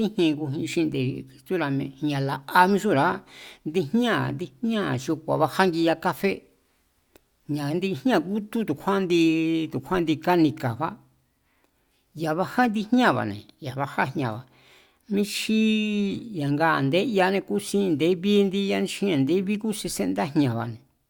xinde̱bi̱, xi tsúra̱ jña̱ la̱'a míxúnra̱á, indi jñáa̱ xi bajángi yakafé, jña̱, indi jñaa̱ kútú, tu̱kjúán indi kánika̱ kjúan, ya̱ bajá indi jñáa̱ba̱ne̱, ya̱ bajá jña̱ba̱. Míchjí ya̱nga a̱ndé yané kúsín a̱ndé bíé yánchjín a̱ndé bíé kúsin séndá jña̱ba̱ne̱,